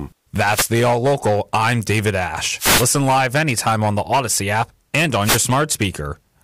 That's the All Local. I'm David Ash. Listen live anytime on the Audacy app and on your smart speaker.